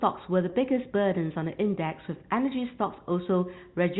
stocks were the biggest burdens on the index with energy stocks also